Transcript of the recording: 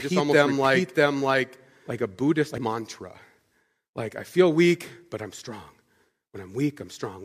just almost repeat them like, like a Buddhist mantra, like, I feel weak, but I'm strong. When I'm weak, I'm strong.